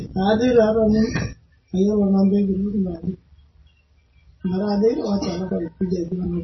o nkulie kuapi peyie eyolouni mpukunot